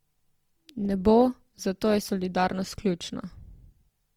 Ne bo, zato je solidarnost ključna.